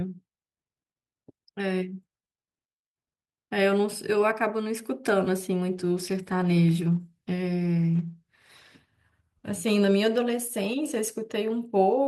É, É, eu não, eu acabo não escutando, assim, muito sertanejo. É, assim, na minha adolescência, eu escutei um pouco,